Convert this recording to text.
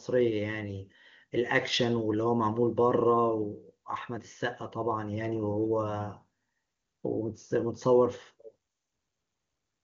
المصرية يعني الاكشن واللي هو معمول بره واحمد السقا طبعا يعني وهو ومتصور